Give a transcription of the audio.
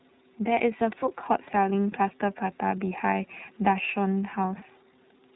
there is a food court selling Plaster Prata behind Deshawn's house